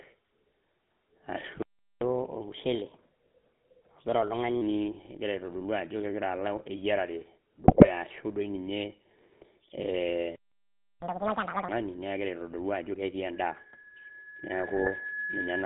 otii , ashu ormushele ,egira aitodolu ajo eyiarare naloito dukuya ashu dii ninye intokitin olchamba lontung'ani neeku kegira aitodolu ajo ketii edaa ,neeku ninye